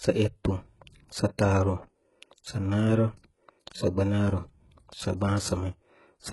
sa etu, sa taaru, sa naarək sa gbananə, sa gbasa may,